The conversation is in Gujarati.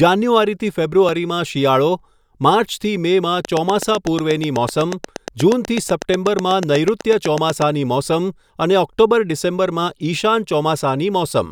જાન્યુઆરીથી ફેબ્રુઆરીમાં શિયાળો, માર્ચથી મેમાં ચોમાસા પૂર્વેની મોસમ, જૂનથી સપ્ટેમ્બરમાં નૈઋત્ય ચોમાસાની મોસમ અને ઓક્ટોબર ડિસેમ્બરમાં ઈશાન ચોમાસાની મોસમ.